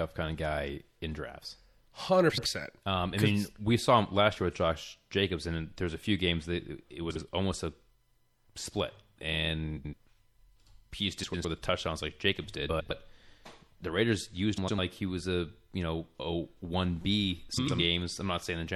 kind of guy in drafts. Hundred um, percent. I mean, we saw him last year with Josh Jacobs, and there's a few games that it was almost a split, and Pease didn't score the touchdowns like Jacobs did, but the Raiders used him like he was a you know a one B some mm-hmm. games. I'm not saying the